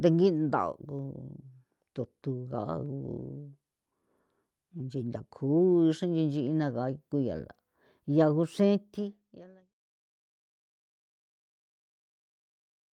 ndegi nda'o gu tortuga gu nchintha kju xre nchin chin na ngain kuiala ya guxe thi yala jiu thi iala jiu yala chua